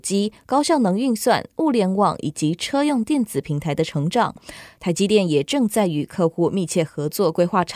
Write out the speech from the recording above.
机、高效能运算、物联网以及车用电子平台的成长。台积电也正在与客户密切合作，规划